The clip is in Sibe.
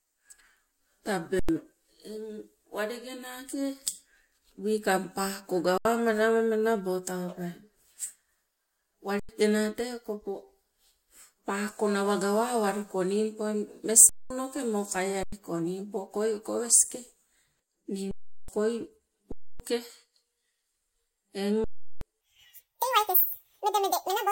Tabeng eng walenge naake wikang paako gawamanawa menabo tawabai, waletena tee okopo paako nawa gawawaluko, niingpoi mes kuunoke mokai aliko, niingpo koi okoweske, niingpo koi uduke. Eng tei waikes medemede menabo